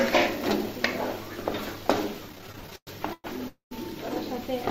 সাথে